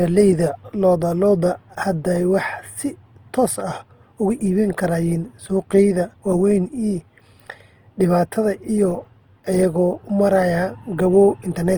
Beeralayda lo'da lo'da hadda waxay si toos ah uga iibin karaan suuqyada waaweyn ee dibadda iyagoo u maraya goobo internetka